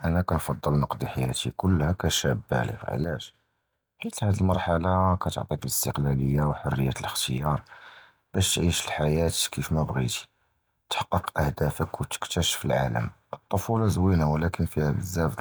אִנַא קִנְפַדַּל נִقְדִּי חַיַאתִי כֻלָה קַשַאב בַּלַאח, עַלַאש? חִית הַד מַרְחַלָה קִתְּעַטִּי אִסְתִיקְלָאלִיָה וְחֻרִיָּה דִיַּל אִל-אִחְתִיַאר, בַּאש תִעִיש אִל-חַיַאת כִיףְמָא בְּחִ'יָרִי, תַחֻ'קִּק אֻהְדָּאפְכ וְתִקְתַּשְּפ אִל-עָלַם. אִל-טְפֻולָה זְוִינָה וְלָקִן פִיהָ בְּזַאף